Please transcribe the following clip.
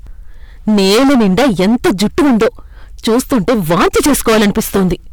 నేల నిండా ఎంత జుట్టు ఉందో. చూస్తుంటే వాంతి చేస్కోవాలనిపిస్తోంది.